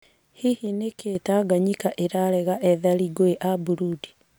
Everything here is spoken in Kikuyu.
Hihi nĩkĩĩ Tanganyika ĩrarega ethari ngũĩ a Burundi ?